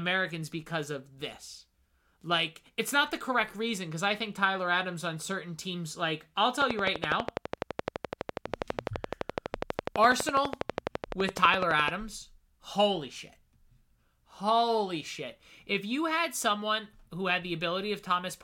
Americans because of this. Like it's not the correct reason because I think Tyler Adams on certain teams like I'll tell you right now. Arsenal with Tyler Adams. Holy shit holy shit. If you had someone who had the ability of Thomas